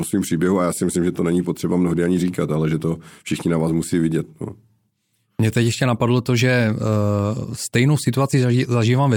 svém příběhu a já si myslím, že to není potřeba mnohdy ani říkat, ale že to všichni na vás musí vidět. No. Mně teď ještě napadlo to, že uh, stejnou situaci zažívám ve